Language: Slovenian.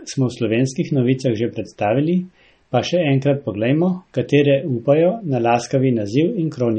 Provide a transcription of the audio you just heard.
smo v Slovenskih novicah že predstavili, pa še enkrat poglejmo, katere upajo na laskavi naziv in